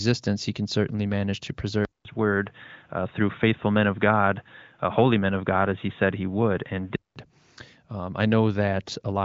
existence, He can certainly manage to preserve His word uh, through faithful men of God, holy men of God, as He said He would and did. Um, I know that a lot